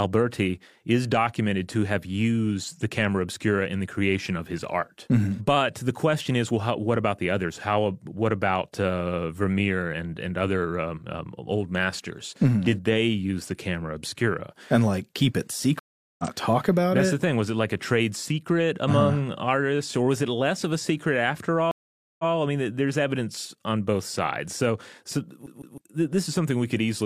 Alberti is documented to have used the Camera Obscura in the creation of his art. Mm-hmm. But the question is, well, how, what about the others? How? What about uh, Vermeer and and other um, um, old masters? Mm-hmm. Did they use the Camera Obscura? And like keep it secret not talk about That's it? That's the thing. Was it like a trade secret uh-huh. among uh-huh. artists, or was it less of a secret? secret after all? I mean, there's evidence on both sides. So, so th- this is something we could easily